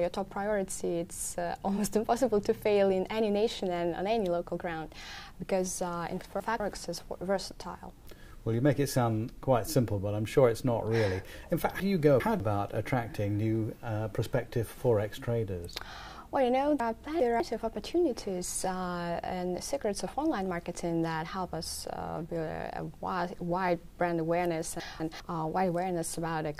your top priority, it's uh, almost impossible to fail in any nation and on any local ground because, uh, in fact, Forex is versatile. Well, you make it sound quite simple, but I'm sure it's not really. In fact, how do you go about attracting new uh, prospective Forex traders? Well, you know, there are plenty of opportunities uh, and secrets of online marketing that help us uh, build a wide, brand awareness and uh, wide awareness about a